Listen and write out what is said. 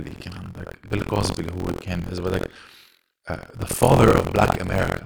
كان عندك بيل كوزبي اللي هو كان اذا بدك ذا فاذر اوف بلاك امريكا